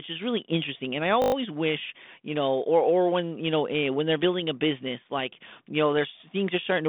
is really interesting and i always wish you know or or when you know eh, when they're building a business like you know there's things are starting to